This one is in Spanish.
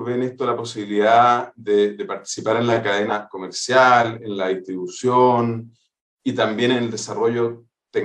ve en esto la posibilidad de, participar en la cadena comercial, en la distribución y también el desarrollo